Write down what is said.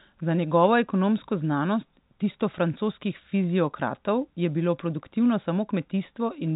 Za njegovo ekonomsko znanost, tisto francoskih fiziokratov, je bilo produktivno samo kmetijstvo in